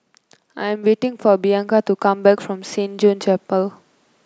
I am waiting for Bianca to come back from Saint John's Chapel